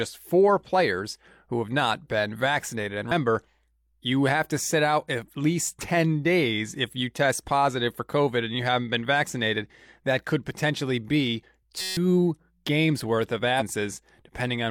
just four players who have not been vaccinated. And remember, you have to sit out at least 10 days if you test positive for COVID and you haven't been vaccinated. That could potentially be two games worth of absences, depending on